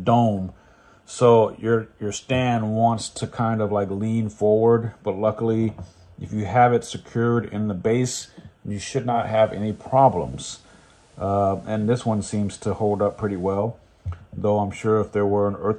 dome, so your your stand wants to kind of like lean forward. But luckily, if you have it secured in the base, you should not have any problems. Uh, and this one seems to hold up pretty well, though I'm sure if there were an